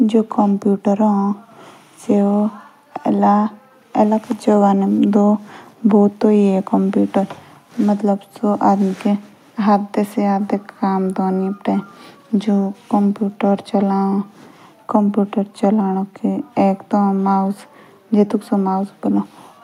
जश कंप्यूटर ए टी से हमरा सारा काम डी करे। या एसई कंप्यूटर चलजाए। एक माउस या